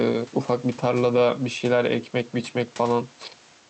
ufak bir tarlada bir şeyler ekmek biçmek falan.